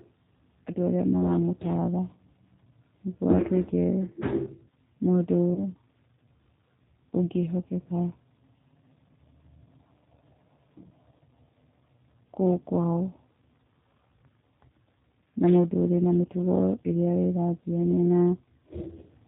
andũ arĩa maramũtara kũharĩria mũndũ ũngĩhokeka, kũu kwao, na mũndũ wĩna mĩtugo ĩrathiania na,